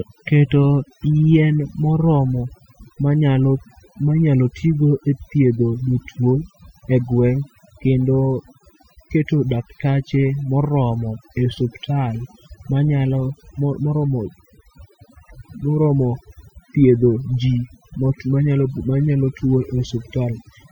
keto yien moromo manyalo minyalo tigo e thiedho jotuo e gweng' kendo keto daktache moromo e osuptal manyalo moromo moromo thiedho ji manyalo tuo e osuptal.